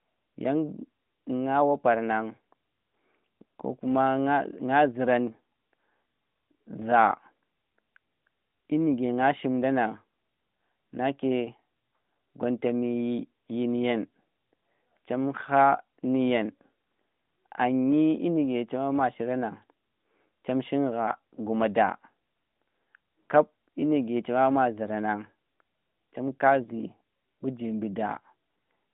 Yang nga wopar nang, ko kuma nga, nga zu̱ram za dyi nuge nga shimdon nang nake gwanta mi dyin yen, chem kha ndu yen, a ngi dyi nuge chema'a ma shiran nang chem shingha guma da kap dyi nuge chem aa ma zu̱ram nang chemka zu̱ mbu jimbi da